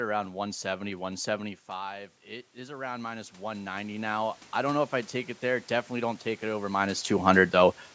around 170, 175. It is around minus 190 now. I don't know if I take it there. Definitely don't take it over minus 200, though.